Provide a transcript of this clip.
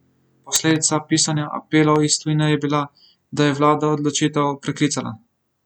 Posledica pisanja apelov iz tujine je bila, da je vlada odločitev preklicala.